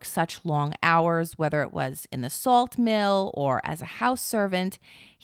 such long hours, whether it was in the salt mill or as a house servant,